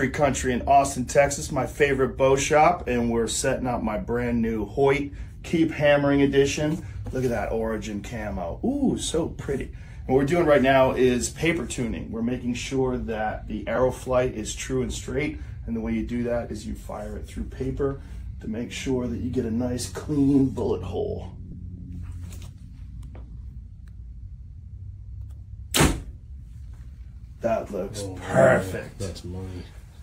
country in Austin, Texas, my favorite bow shop, and we're setting up my brand new Hoyt Keep Hammering Edition. Look at that origin camo. Ooh, so pretty. What we're doing right now is paper tuning. We're making sure that the arrow flight is true and straight, and the way you do that is you fire it through paper to make sure that you get a nice clean bullet hole. That looks oh, perfect. That's money.